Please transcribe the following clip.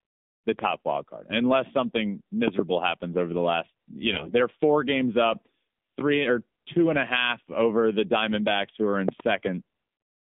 the top wild card unless something miserable happens over the last. You know, they're four games up, three or two and a half over the Diamondbacks who are in second,